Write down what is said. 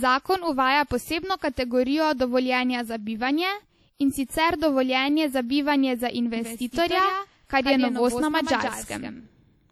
Zakon uvaja posebno kategorijo dovoljenja za bivanje, in sicer dovoljenje za bivanje za investitorja, kar je novost na Madžarskem.